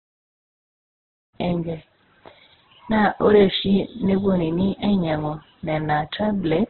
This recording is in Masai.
tenkisuma enye naa ore oshi anaa neinyianguni nena tablets